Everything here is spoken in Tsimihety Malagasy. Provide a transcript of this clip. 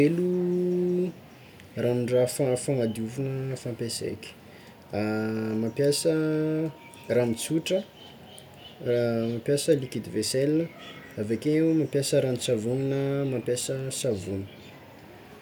telo ranon-draha fa- fagnadiovana fampiaseky: mampiasa ragno tsotra, mampiasa liquide vaisselle, avekeo mampiasa ranon-tsavony na mampiasa savony.